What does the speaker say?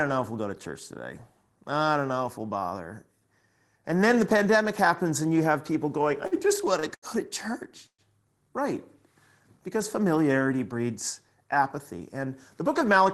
don't know if we'll go to church today. I don't know if we'll bother. And then the pandemic happens, and you have people going, I just want to go to church. Right. Because familiarity breeds apathy. And the book of Malachi